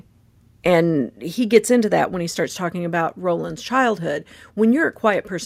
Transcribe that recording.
And he gets into that when he starts talking about Roland's childhood. When you're a quiet person